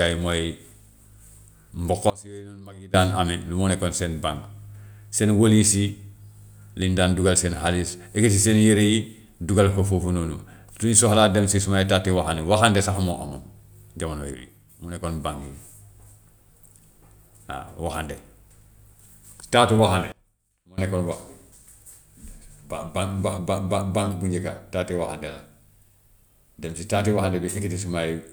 mooy mboxoos yooyu noonu mag yi daan ame bi mu nekkoon seen bànk, seen wólis yi, li ñu daan duggal seen xaalis, ekkati seen yére yi duggal ko foofu noonu, su ñu soxlaa dem si sumay taati waxande, waxande sax moo amoon jamono yooyu, mu nekkoon bànk yi, waaw waxande, taatu waxande moo nekkoon ba-ba- ba- ba- bànk bu njëkka taati waxande la. Dem si taati waxande bi ëkkati sumay